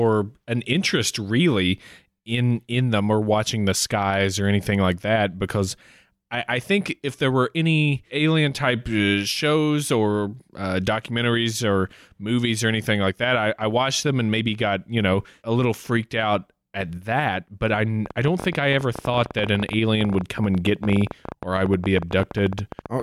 or an interest really in in them or watching the skies or anything like that because I, I think if there were any alien type uh, shows or uh, documentaries or movies or anything like that, I, I watched them and maybe got you know a little freaked out at that, but I, I don't think I ever thought that an alien would come and get me or I would be abducted. Oh,